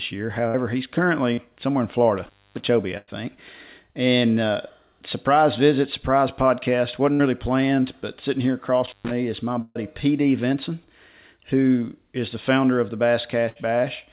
this year. However, he's currently somewhere in Florida, Okeechobee, I think. And uh, surprise visit, surprise podcast wasn't really planned, but sitting here across me is my buddy PD Vinson, who is the founder of the Bass Cash Bash.